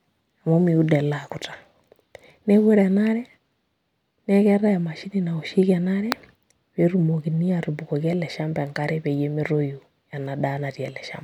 amu meudo naa ele akuta neeku ore ena are naa keetai emashini naoshieki ena are pee etumokini aatubukoki ele shamba enkare peyie metoyu ena daa natii ele shamba.